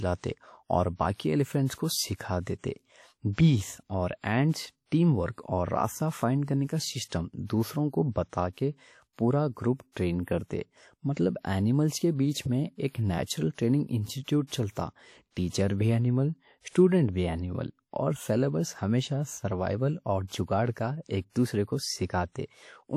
دلاتے اور باقی الیفنٹس کو سکھا دیتے۔ بیز اور اینٹس ٹیم ورک اور راستہ فائنڈ کرنے کا سسٹم دوسروں کو بتا کے پورا گروپ ٹرین کرتے۔ مطلب انیملز کے بیچ میں ایک نیچرل ٹریننگ انسٹی ٹیوٹ چلتا۔ ٹیچر بھی انیمل، ہمیشہ سروائیول اور جگاڑ کا ایک دوسرے کو سکھاتے۔ ان